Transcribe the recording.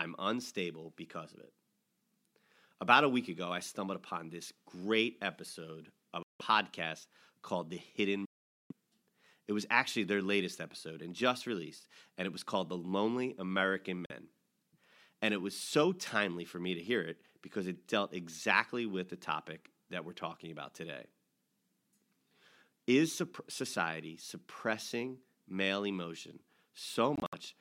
I'm unstable because of it. About a week ago, I stumbled upon this great episode of podcast called The Hidden It was actually their latest episode and just released, and it was called The Lonely American Men. And it was so timely for me to hear it because it dealt exactly with the topic that we're talking about today. Is sup- society suppressing male emotion so much